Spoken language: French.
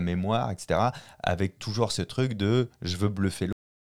mémoire, etc. Avec toujours ce truc de je veux bluffer l'autre